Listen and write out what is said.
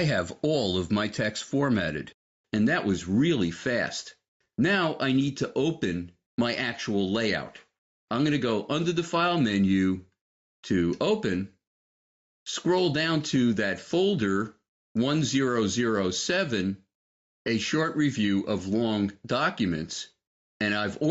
have all of my text formatted, and that was really fast. Now I need to open my actual layout. I'm going to go under the File menu to Open, scroll down to that folder 1007, a short review of long documents, and I've